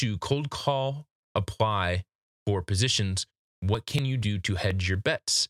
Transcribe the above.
to cold call apply for positions, what can you do to hedge your bets?